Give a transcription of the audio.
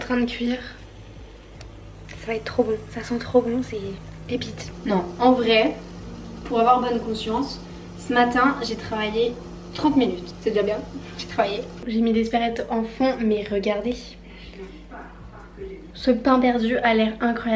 train de cuire. Ça va être trop bon, ça sent trop bon, c'est épite. Non, en vrai, pour avoir bonne conscience. Ce matin, j'ai travaillé 30 minutes. C'est déjà bien, j'ai travaillé. J'ai mis des spirettes en fond, mais regardez. Ce pain perdu a l'air incroyable